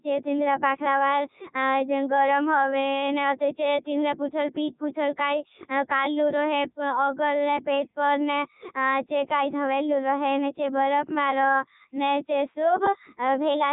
तीछे तीनंद्रा पाँशदा वार गरम होगे। तीछे तीछे तीन्द्रे पुछल पीट पुछल काई काल्लू रोहे। औगल ने पेट पर ने तीछे काई धवेल्ल रोहे ने चे। बरफ मारो ने चे सूब भेलात्रो।